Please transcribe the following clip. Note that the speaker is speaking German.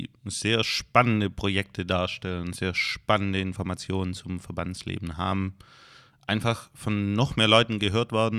sehr spannende Projekte darstellen, sehr spannende Informationen zum Verbandsleben haben, einfach von noch mehr Leuten gehört werden